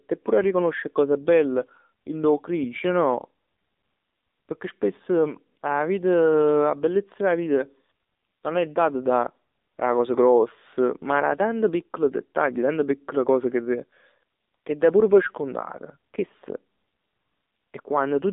e pur si 'a riconosc 'e cose belle dint 'o grigio no? Pecchè spess 'a vit 'a bellezz d' 'a vit non è data d' 'a cosa gross, ma da tanta piccoli dettagl, tanta piccol cos che dai pur p' scontat. Chest è quann tu